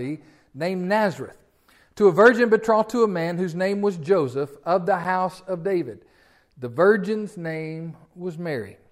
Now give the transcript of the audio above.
named Nazareth to a virgin betrothed to a man whose name was Joseph of the house of David. The virgin's name was Mary.